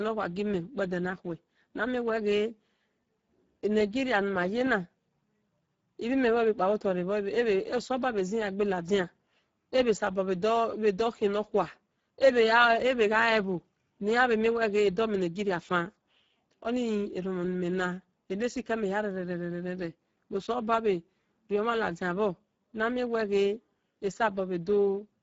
nokua kime ukpede naki ve namien whe ghe ukpede ni akue osalobua bhe ziyan gbeha dia ebhe dokie nokna ebhe ghale bho ne yan do mi nigerie fan oni erouhom nimhena euesiuho me hia re-rere nosalobua nosalobua riomhan laduan na miem ne ghe edo